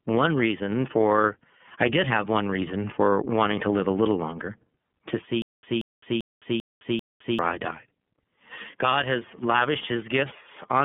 one reason for, I did have one reason for wanting to live a little longer to see I died. God has lavished his gifts on